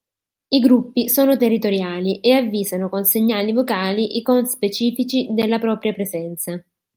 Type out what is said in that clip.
I gruppi sono territoriali e avvisano con segnali vocali i conspecifici della propria presenza.